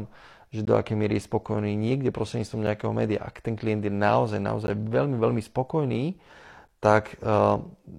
že do akej miery je spokojný niekde prostredníctvom nejakého média. Ak ten klient je naozaj, naozaj veľmi, veľmi spokojný, tak e,